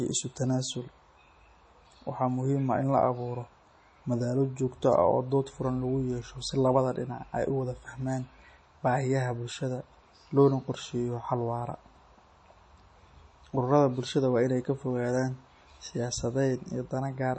dood furan lagu yeesho, waa inaay ka fogadan siyasda,